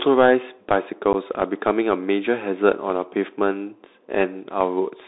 motorised bicycles are becoming a major hazard on our pavements and our roads